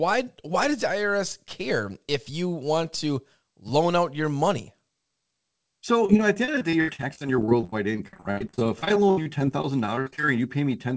why why does the IRS care if you want to loan out your money? So, you know, at the end of the day, you're taxed on your worldwide income, right? So if I loan you $10,000, Terry, and you pay me